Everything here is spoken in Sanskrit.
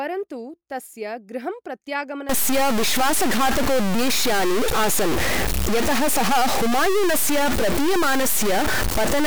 परन्तु तस्य गृहं प्रत्यागमनस्य विश्वासघातकोद्देश्यानि आसन् यतः सः हुमायुनस्य प्रतीयमानस्य